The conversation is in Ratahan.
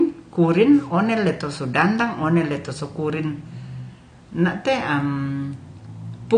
kurin one leto su dandang oneleto sukurin na te a